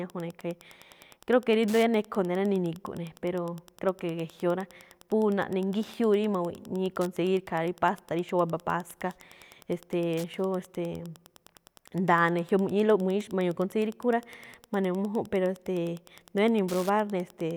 ñajuun ne̱. Ste̱e̱, creo que rí ndóo yáá nekho ne̱ rá, ni̱ni̱̱gu̱ꞌ ne̱. Pero, creo que gejyoꞌ rá, phú naꞌnengíjyúu rí ma̱wiꞌñi̱í conseguir khaa rí pasta rí xó waba paska. E̱ste̱e̱, xóó, e̱ste̱e̱, nda̱a̱ ne̱ jyoꞌ mu̱ꞌñi̱ílóꞌ, mu̱ñi̱íxo̱ꞌ, ma̱ñu̱u̱ conseguir ikhúúnꞌ rá, ma̱nemújúnꞌ, pero este̱e̱, ndóo yáá ni̱ñu̱u̱ probar ne̱, ste̱e̱.